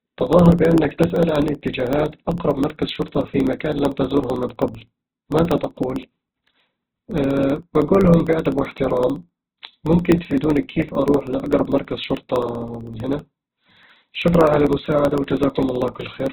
تظاهر بأنك تسأل عن اتجاهات أقرب مركز شرطة في مكان لم تزره من قبل. ماذا تقول؟ :بقول لهم بأدب واحترام "ممكن تفيدوني كيف أروح لأقرب مركز شرطة من هنا؟ شكراً على المساعدة و جزاكم الله كل خير"